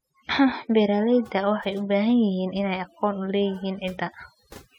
Beeralayda waxay u baahan yihiin inay aqoon u leeyihiin ciidda.